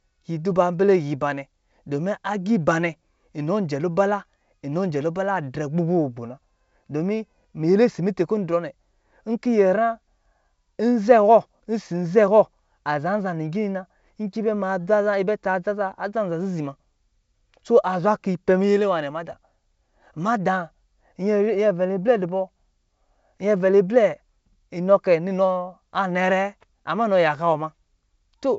Yi duba mbɛlɛ yibanɛ, dɔmin agiibanɛ inɔ jɛ lubala, inɔjɛ lubala drɛ gbogbo gbogbo na. Dɔmin miyɛlɛ simiti kɔ̄ n drɔ nɛ, nkii nyɛra nze wɔ ɔsɔ̄ nze wɔ a za nza nigini na, nki yi bɛ ma dza zaa, yi bɛ tsa adza zaa, adza zan zizi ma. Soo a zwa ki yi pɛ miyɛlɛ nwanɛ madāā. Madāā, nyɛ- nyɛvɛlɛ blɛ dɔ bɔ, nyɛvɛlɛ blɛ inɔ kɛ, ninɔ a nɛrɛ amma nɔ yaka wɔ ma, tɔ